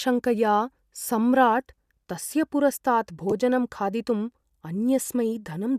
हननशङ्कया सम्राट्, तस्य पुरस्तात् भोजनं खादितुम् अन्यस्मै धनं